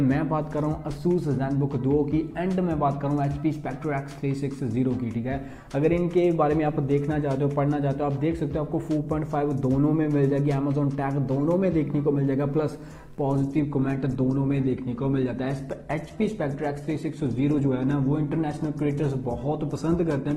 मैं बात कर रहा हूँ असूस बुक दो प्रो की एंड में बात करूँ H P Spectre x three six zero की ठीक है अगर इनके बारे में आप देखना चाहते हो पढ़ना चाहते हो आप देख सकते हो आपको फोर पॉइंट फाइव दोनों में मिल जाएगी अमेजोन टैग दोनों में देखने को मिल जाएगा प्लस पॉजिटिव कमेंट दोनों में देखने को मिल जाता है H P Spectre x three six zero जो है ना वो इंटरनेशनल क्रिएटर्स बहुत पसंद करते हैं